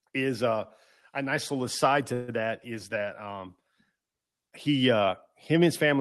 is uh, a nice little aside to that is that um, he uh, him and his family